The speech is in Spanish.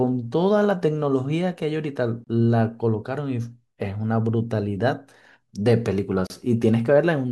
con toda la tecnología que hay ahorita, la colocaron y es una brutalidad de películas. Y tienes que verla en un